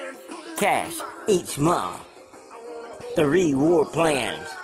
Cash each month. The reward plans,